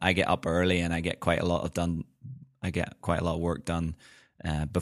I get up early and I get quite a lot of done. I get quite a lot of work done uh,